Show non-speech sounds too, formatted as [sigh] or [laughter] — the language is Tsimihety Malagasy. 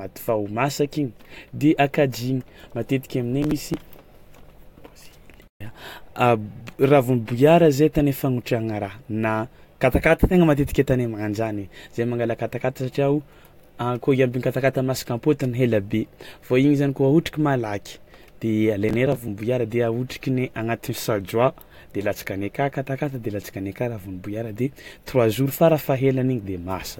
matofa ho masaka igny de akajiagny, matetiky aminay misy [noise] a b- ravin'ny bohiara zay atanay fanotriahagna raha na katakata tegna matetiky atanay magnan-jany ai, zahay mangala katakata satria o a kôa iambiny katakata masaka am-pôtony hela be fao igny zany kôa ahotriky malaky de alainay ravin'ny bohiara de ahotrikinay agnatin'ny sadroà de alatsakanay aka katakata de alatsakanay aka ravin'ny bohiara de trois jours farafahahelany igny de masaka.